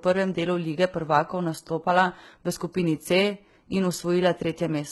prvem delu lige prvakov nastopala v skupini C in osvojila tretje